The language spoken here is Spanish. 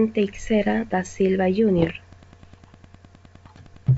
Teixeira da Silva Jr.